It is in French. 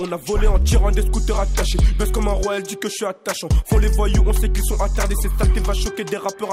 On a volé en tirant des scooters attachés. Baisse comme un roi, elle dit que je suis attachant. Faut les voyous, on sait qu'ils sont interdits C'est ça, t'es va choquer des rappeurs